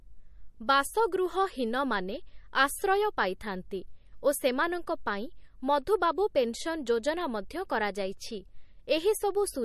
ବାସଗୃହହୀନମାନେ ଆଶ୍ରୟ ପାଇଥାନ୍ତି ଓ ସେମାନଙ୍କ ପାଇଁ ମଧୁବାବୁ ପେନସନ୍‌ ଯୋଜନା ମଧ୍ୟ କରାଯାଇଛି, ଏହିସବୁ